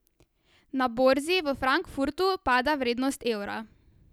Na borzi v Frankfurtu pada vrednost evra.